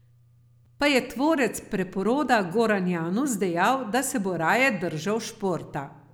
Pa je tvorec preporoda Goran Janus dejal, da se bo raje držal športa.